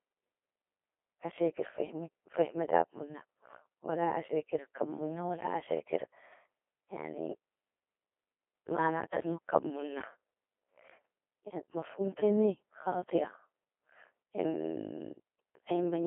ashriker feme fehmidagmona, wala ashriker kammona, wala ashriker, yani manatanog kammona yan mafhomtani khatia in ain